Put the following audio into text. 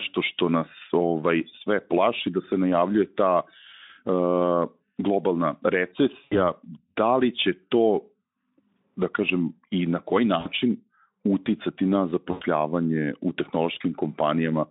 što nas ovaj, sve plaši, da se najavljuje ta uh, globalna recesija, da li će to, da kažem, i na koji način uticati na zapošljavanje u tehnološkim kompanijama